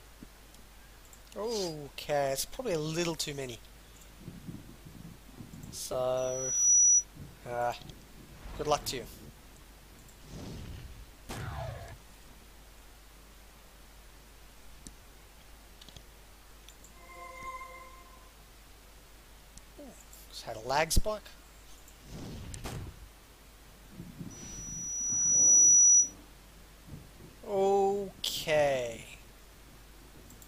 Okay, it's probably a little too many. So, uh, good luck to you. Just had a lag spike. Okay.